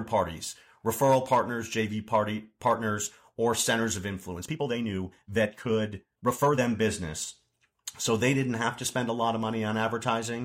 parties, referral partners, JV party partners, or centers of influence, people they knew that could refer them business so they didn't have to spend a lot of money on advertising